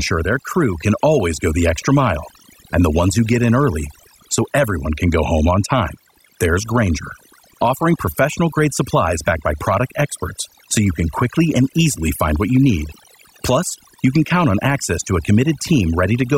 ensure their crew can always go the extra mile, and the ones who get in early so everyone can go home on time, there's Grainger, offering professional grade supplies backed by product experts so you can quickly and easily find what you need. Plus, you can count on access to a committed team ready to go